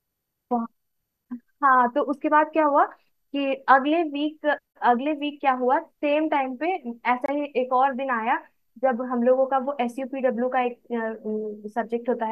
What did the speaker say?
हाँ तो उसके बाद क्या हुआ कि अगले वीक अगले वीक क्या हुआ सेम टाइम पे ऐसा ही एक और दिन आया जब हम लोगों का वो एस यू पी डब्ल्यू का एक सब्जेक्ट होता